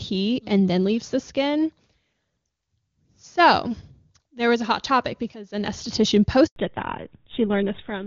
heat and mm-hmm. then leaves the skin. So there was a hot topic because an esthetician posted that. She learned this from